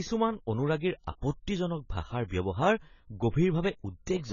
কিছুমান অনুৰাগীৰ আপত্তিজনক ভাষাৰ ব্যৱহাৰ গভীৰভাৱে উদ্বেগজনক